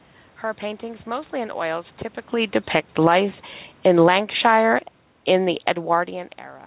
Her paintings, mostly in oils, typically depict life in Lancashire in the Edwardian era.